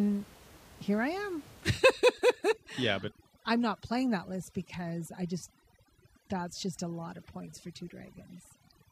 and here I am. yeah, but I'm not playing that list because I just that's just a lot of points for two dragons.